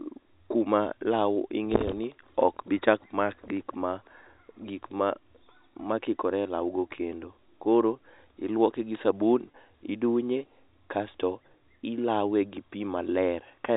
kuma law ing'eyo ni ok bi chak mak gik ma kikore e law go. Kendo koro ilwoke gi sabun, idunye kasto ilawe gi pi maler ka